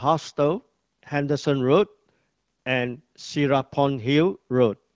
Hostel Henderson Road and Serapong Hill Road